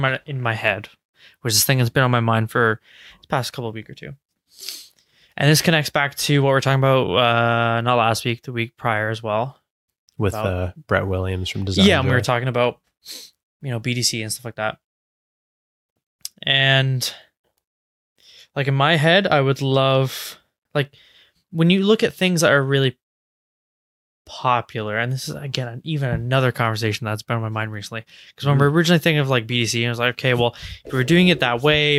my in my head, which this thing that has been on my mind for the past couple week or two. And this connects back to what we are talking about uh not last week, the week prior as well. With about, uh Brett Williams from Design. Yeah, and we were talking about you know BDC and stuff like that. And like in my head, I would love like when you look at things that are really popular and this is again even another conversation that's been on my mind recently because when we are mm-hmm. originally thinking of like bdc i was like okay well if we're doing it that way